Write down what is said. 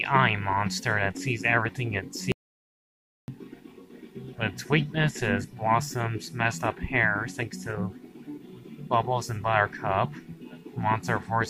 eye monster that sees everything it sees. But its weakness is Blossom's messed up hair thanks to Bubbles and Buttercup. Monster forces